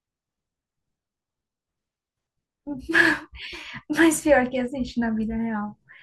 Mas pior que existe na vida real.